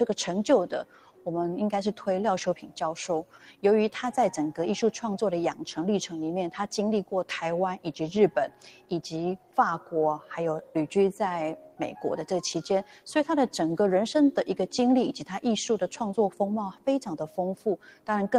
个成就的。我们应该是推廖秀平教授，由于他在整个艺术创作的养成历程里面，他经历过台湾以及日本，以及法国，还有旅居在美国的这期间，所以他的整个人生的一个经历以及他艺术的创作风貌非常的丰富。当然，更